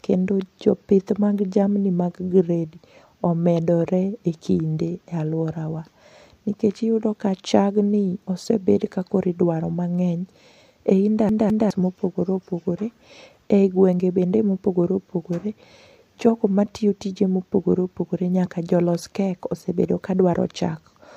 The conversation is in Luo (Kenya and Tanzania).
kendo jopith mag jamni mag gredi omedore e kinde alworawa nikech iyudo ka chagni osebed ka idwaro mang'eny e industries mopogore opogore e i gwenge bende mopogore opoghore jogo matiyo tije mopogore opogore nyaka jolos kek osebedo kadwaro chak,